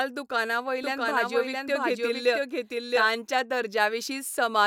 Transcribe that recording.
दुकानावयल्यान भाजयो विकत्यो घेतिल्ल्य, तांच्या दर्ज्याविशीं